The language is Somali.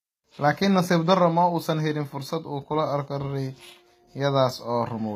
Laakiin nasiib darro, ma uusan helin fursad uu ku arko riyadaas oo rumowday.